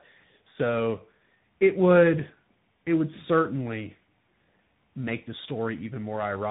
So it would it would certainly make the story even more